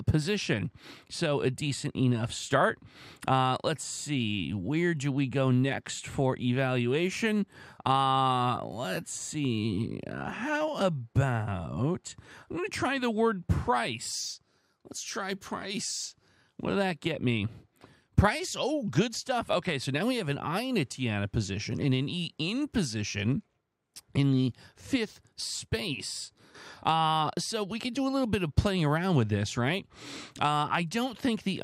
position. So a decent enough start. Uh, let's see. Where do we go next for evaluation? Uh, let's see. how about. I'm going to try the word price. Let's try price. What did that get me? Price. Oh, good stuff. Okay, so now we have an I in a T out of position and an E in position in the fifth space. Uh, so we can do a little bit of playing around with this, right? Uh, I don't think the